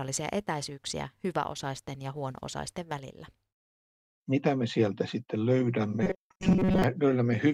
etäisyyksiä hyväosaisten ja huono-osaisten välillä. Mitä me sieltä sitten löydämme me löydämme